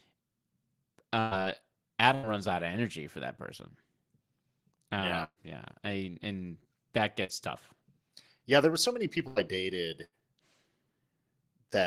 uh adam runs out of energy for that person um, yeah, yeah. I, and that gets tough. Yeah, there were so many people I dated